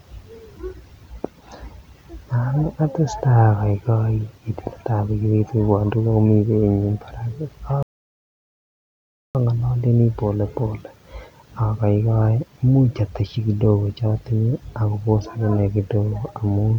Yoon oteseta okoikoi chitab pikipiki kondewon tukuk barak oleini kondewon polepole, akoikoi imuch oteshi kidogo chotinye ak abos akane kidogo amun